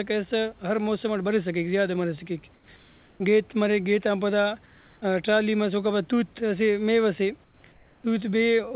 کریس تا ہر موسم اٹ برسا کیک زیادہ مرسا کیک۔ گیت مرے گیت آن پدا ٹرالی مس اوکا پد توت اسہ میوہ سے توت بھی